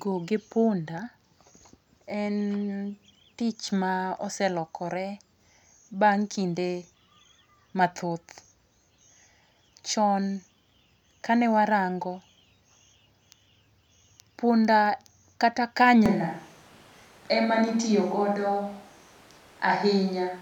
gi punda en tich ma oselokore bang' kinde mathoth. Chon kane warango, punda kata kanyna ema ne itiyo godo ahinya